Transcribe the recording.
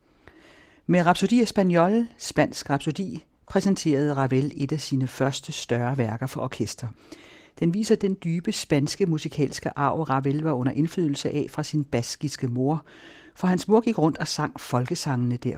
Med af Espagnol, Spansk rapsodi, præsenterede Ravel et af sine første større værker for orkester. Den viser den dybe spanske musikalske arv, Ravel var under indflydelse af fra sin baskiske mor, for hans mor gik rundt og sang folkesangene